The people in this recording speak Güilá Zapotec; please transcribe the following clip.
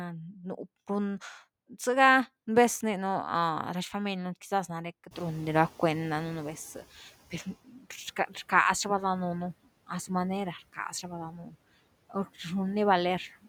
nú pun, zega a vez rninu ra xfamili nú quizás nare queity run di rava cuend danunu nú vez per rcaz-rcaz rava danunu a su manera rcas rava danun run ni valer